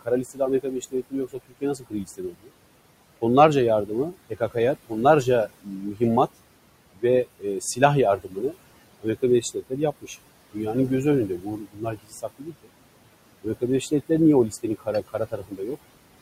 kara listede Amerika Birleşik Devletleri yoksa Türkiye nasıl gri listede oluyor? tonlarca yardımı PKK'ya, tonlarca mühimmat ve e, silah yardımını Amerika Birleşik Devletleri yapmış. Dünyanın gözü önünde. bunlar gizli saklı değil ki. Amerika Birleşik Devletleri niye o listenin kara, kara tarafında yok?